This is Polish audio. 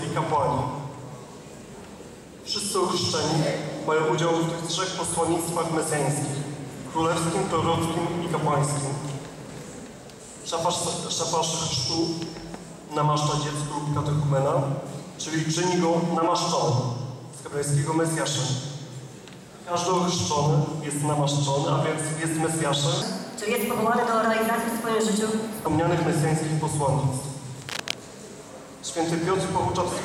i kapłani. Wszyscy ochrzczeni mają udział w tych trzech posłannictwach mesjańskich – królewskim, prorockim i kapłańskim. Szafasz, chrztu namaszcza dziecku katechumena, czyli czyni go namaszczonym, z hebrajskiego Mesjaszem. Każdy ochrzczony jest namaszczony, a więc jest Mesjaszem, czyli jest powołany do realizacji w swoim życiu wspomnianych mesjańskich posłannictw. Święty Piotr poucza w